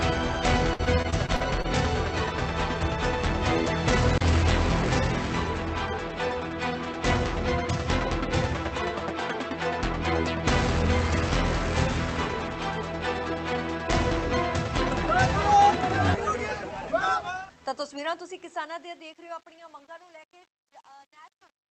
ਤਾਂ ਤਸਵੀਰਾਂ ਤੁਸੀਂ ਕਿਸਾਨਾਂ ਦੇ ਦੇਖ ਰਹੇ ਹੋ ਆਪਣੀਆਂ ਮੰਗਾਂ ਨੂੰ ਲੈ ਕੇ ਨੈਸ਼ਨਲ ਦਿੱਲੀ